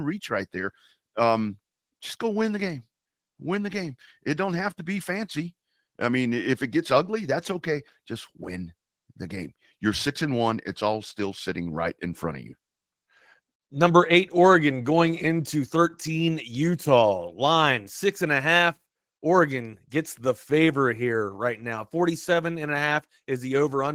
reach right there. Um, just go win the game. Win the game. It don't have to be fancy. I mean, if it gets ugly, that's okay. Just win the game. You're six and one. It's all still sitting right in front of you. Number eight, Oregon going into 13, Utah. Line six and a half. Oregon gets the favor here right now. 47 and a half is the over